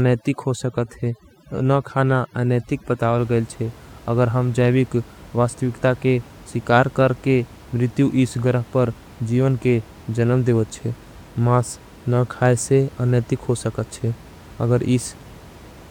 अनेतिक हो सकत है अगर हम जैविक वास्तविक्ता के। सिकार कर के मृत्यू इस गरह पर जीवन के जनम। देवत छे मास नव खाय से अनेतिक हो सकत छे। अगर इस